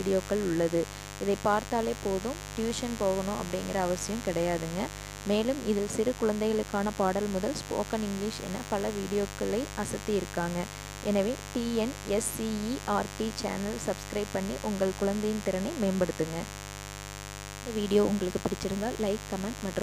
வீடியோக்கள் உள்ளது இதை பார்த்தாலே போதும் டியூஷன் போகணும் அப்படிங்கிற அவசியம் கிடையாதுங்க மேலும் இதில் சிறு குழந்தைகளுக்கான பாடல் முதல் ஸ்போக்கன் இங்கிலீஷ் என பல வீடியோக்களை அசத்தி இருக்காங்க எனவே டிஎன்எஸ்சிஇஆர்டி சேனல் சப்ஸ்கிரைப் பண்ணி உங்கள் குழந்தையின் திறனை மேம்படுத்துங்க இந்த வீடியோ உங்களுக்கு பிடிச்சிருந்தால் லைக் கமெண்ட் மற்றும்